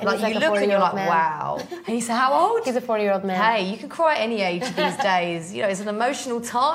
And like, like you look and you're like, man. wow. And you how old? He's a 40 year old man. Hey, you can cry at any age these days. You know, it's an emotional time.